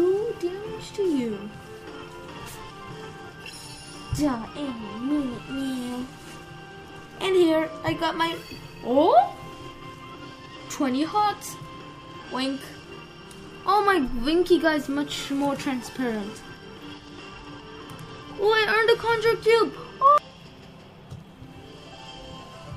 do damage to you. Duh, eh, minute And here, I got my... Oh? 20 hearts. Wink. Oh, my Winky guy is much more transparent. Oh, I earned a Conjure Cube. Oh.